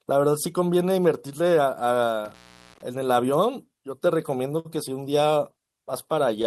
la verdad sí conviene invertirle a, en el avión. Yo te recomiendo que si un día vas para allá